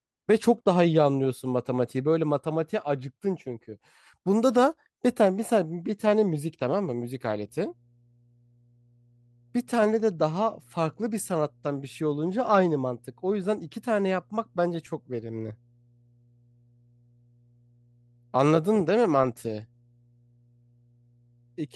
Ve çok daha iyi anlıyorsun matematiği. Böyle matematiğe acıktın çünkü. Bunda da bir tane, bir tane, bir tane müzik tamam mı? Müzik aleti. Bir tane de daha farklı bir sanattan bir şey olunca aynı mantık. O yüzden iki tane yapmak bence çok verimli. Anladın değil mi mantığı? İkinci,